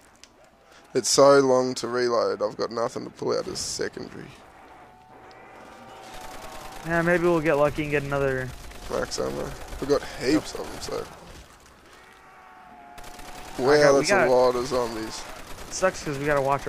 It's so long to reload. I've got nothing to pull out as secondary. Yeah, maybe we'll get lucky and get another... Max ammo. We've got heaps of them, so... Wow, okay, that's a lot of zombies. It sucks because we gotta watch